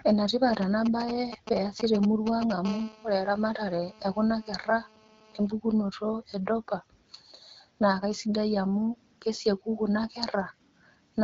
Ene tipat ena bae peasi temurua ang amu ore kuna kerra empukunoto e dopper naa kaisidai amu kesieku kuna kerra